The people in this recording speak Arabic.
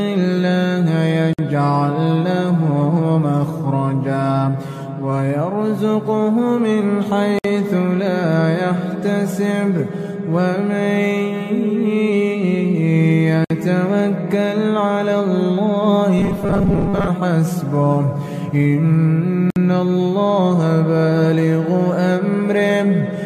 الله يجعل له مخرجا ويرزقه من حيث لا يحتسب ومن يتوكل على الله فهو حسبه إن الله بالغ أمره